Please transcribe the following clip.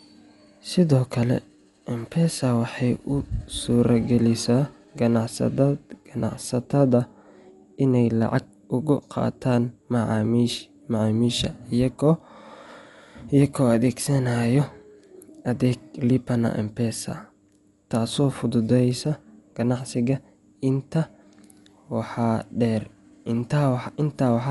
Sidoo kale, M-Pesa waxay u suuragelisaa ganacsatada inay lacag uga qaataan macaamiisha iyagoo adeegsanaya adeega "Lipa na M-Pesa", taasoo fududeysa ganacsiga. Intaa waxaa